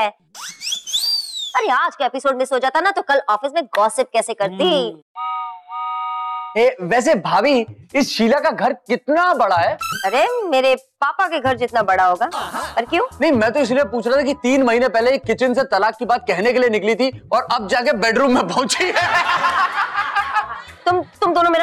है अरे आज का एपिसोड मिस हो जाता ना तो कल ऑफिस में गॉसिप कैसे करती हम्म। ए, वैसे भाभी इस शीला का घर कितना बड़ा है अरे मेरे पापा के घर जितना बड़ा होगा पर क्यों नहीं मैं तो इसलिए पूछ रहा था कि तीन महीने पहले किचन से तलाक की बात कहने के लिए निकली थी और अब जाके बेडरूम में पहुंची है तुम तुम दोनों मेरा